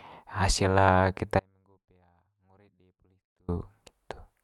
Hasil nggitu.